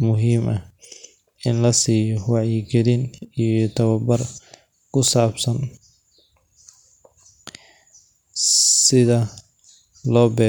muhiim ah in la siiyo wacyigelin iyo tababar ku saabsan sida loo